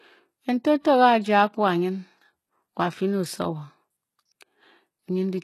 ban bor tor a ba jar aphorga inen badeli osowor bo yen